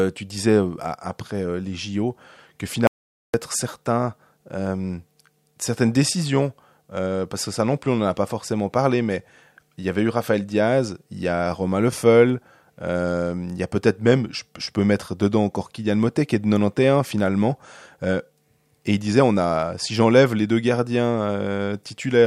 tu disais après les JO que finalement, peut-être certains, certaines décisions, parce que ça non plus, on n'en a pas forcément parlé, mais il y avait eu Raphaël Diaz, il y a Romain Leffel, euh, il y a peut-être même, je, peux mettre dedans encore Kylian Motet qui est de 91 finalement. Euh, et il disait, on a, si j'enlève les deux gardiens euh, titulaires